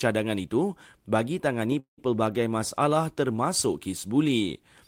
cadangan itu bagi tangani pelbagai masalah termasuk kes buli.